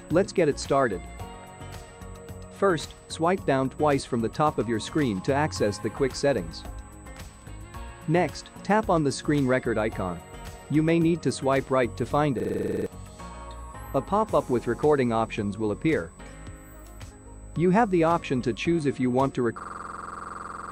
Let's get it started. First, swipe down twice from the top of your screen to access the quick settings. Next, tap on the screen record icon. You may need to swipe right to find A pop-up with recording options will appear, you have the option to choose if you want to record